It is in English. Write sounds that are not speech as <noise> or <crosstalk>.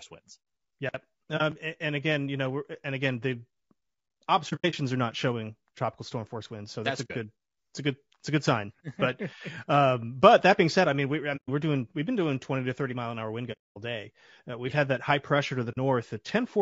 winds. Yep. Um, and again, you know, and again, the observations are not showing tropical storm force winds, so that's, that's a good. good. It's a good. It's a good sign. <laughs> But, um, but that being said, I mean, we, I we're doing, we've been doing twenty to thirty mile an hour wind day. Uh, we've had that high pressure to the north, the ten forty